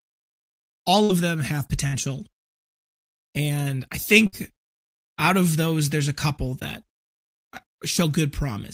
all of them have potential. And I think out of those, there's a couple that uh, show good promise.